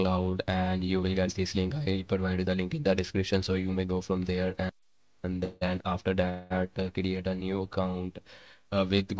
HidenCloud and you will get this link i provided the link in the description so you may go from there and and then after that uh, create a new account uh, with